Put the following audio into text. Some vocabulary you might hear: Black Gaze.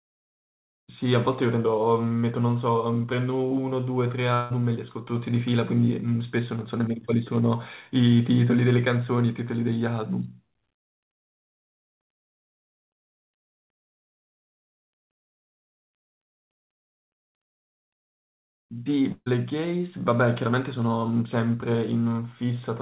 Sì, a volte io prendo, metto, non so, prendo uno, due, tre album e li ascolto tutti di fila, quindi mm, spesso non so nemmeno quali sono i titoli delle canzoni, i titoli degli album. Di Black Gaze, vabbè, chiaramente sono sempre in fissa